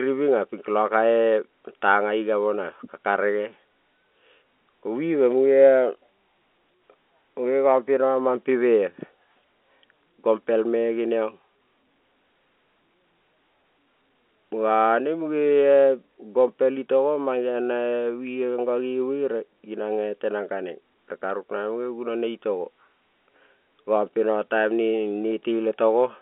giribin pitang aigo mono ka karege, ko wive mune nopeno ma pe me a gompel me genion none mune, gompel itogo mangeon na wive neno buere ninan tenang kanen ka ru gunone itogo non pieno taim ne tele